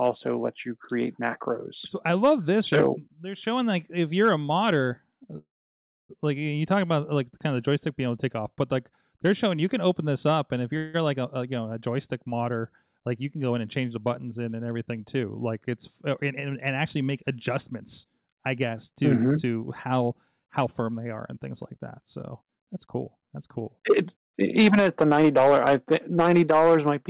also let you create macros. So I love this. So, they're showing like if you're a modder, uh, like you talk about like kind of the joystick being able to take off, but like they're showing you can open this up, and if you're like a, a you know a joystick modder, like you can go in and change the buttons in and everything too. Like it's uh, and and, and actually make adjustments, I guess, to mm-hmm. to how how firm they are and things like that. So that's cool. That's cool. It, even at the ninety dollar, I think ninety dollars might